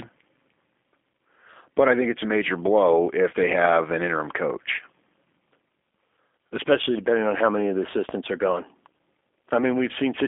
but I think it's a major blow if they have an interim coach. Especially depending on how many of the assistants are gone. I mean, we've seen